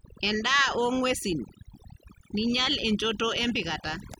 endaa ongwesin, ninyial enchoto empikata.